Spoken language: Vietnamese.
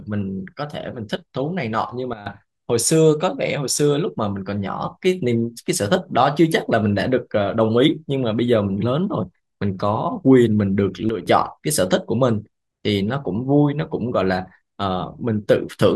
mình có thể mình thích thú này nọ nhưng mà hồi xưa có vẻ hồi xưa lúc mà mình còn nhỏ cái niềm cái sở thích đó chưa chắc là mình đã được ờ, đồng ý nhưng mà bây giờ mình lớn rồi mình có quyền mình được lựa chọn cái sở thích của mình thì nó cũng vui nó cũng gọi là ờ, mình tự thưởng